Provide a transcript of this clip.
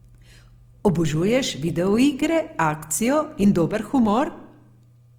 Obožuješ video igre, akcijo in dober humor?